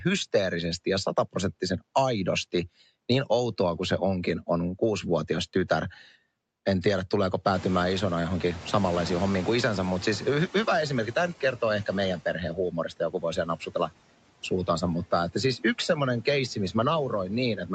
hysteerisesti ja sataprosenttisen aidosti, niin outoa kuin se onkin, on kuusivuotias tytär. En tiedä, tuleeko päätymään isona johonkin samanlaisiin hommiin kuin isänsä, mutta siis hy- hyvä esimerkki. Tämä nyt kertoo ehkä meidän perheen huumorista, joku voisi napsutella suutansa. Mutta että siis yksi semmoinen keissi, missä mä nauroin niin, että mä